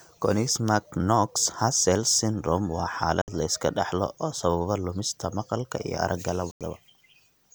Konigsmark Knox Hussels syndrome waa xaalad la iska dhaxlo oo sababa lumista maqalka iyo aragga labadaba.